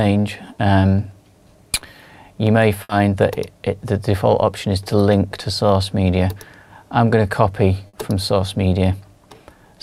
change, um, you may find that it, it, the default option is to link to source media. I'm going to copy from source media